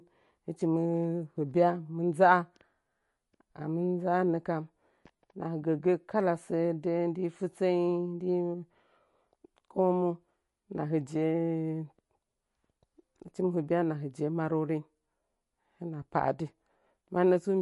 hɨchin mi hɨbya mɨ ndza’a ami ndza’an nəkaru hɨnəa gəgə’ə ami ndza’an nəkaru hɨnəa gəgə’ə kala səə də’ə ndii fitsəi ndii komu hɨnəa hɨjə’ə achin mɨ htbya hinəa hɨje’ə maroren hɨna pa’adit mannə tsu